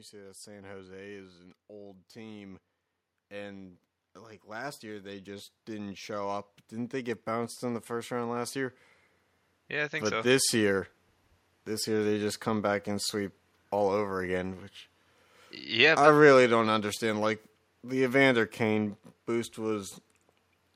say that San Jose is an old team, and like last year they just didn't show up. Didn't they get bounced in the first round last year? Yeah, I think but so. But this year, this year they just come back and sweep all over again, which yeah, I really don't understand. Like the Evander Kane boost was.